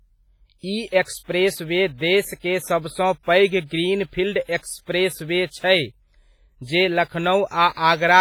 ई expressway देश के सबसँ पैघ ग्रीनफील्ड एक्सप्रेसवे छै, जे लखनउ आ आगराक